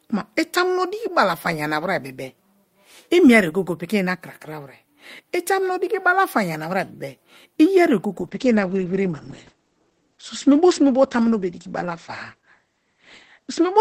kuma i tamuno diki balafa yana were bebe-e i mie ye goye goye piki ina krakra were, i tamuno diki balafa yana were bebe-e i yeri ye go-go-e piki ina wērē wērē ma mue, sime bo sime bo tamuno be diki bala-fa sime bo